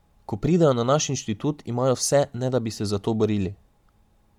Ko pridejo na naš inštitut, imajo vse, ne da bi se za to borili.